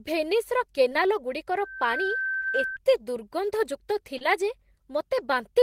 ଭେନିସ୍‌ର କେନାଲଗୁଡ଼ିକର ପାଣି ଏତେ ଦୁର୍ଗନ୍ଧଯୁକ୍ତ ଥିଲା ଯେ ମୋତେ ବାନ୍ତି